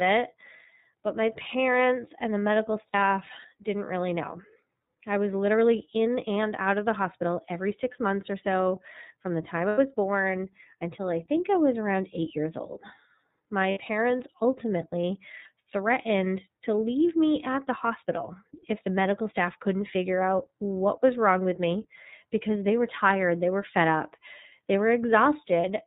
it, but my parents and the medical staff didn't really know. I was literally in and out of the hospital every six months or so from the time was born until I think I was around eight years old. My parents ultimately threatened to leave me at the hospital if the medical staff couldn't figure out what was wrong with me because they were tired, they were fed up, they were exhausted,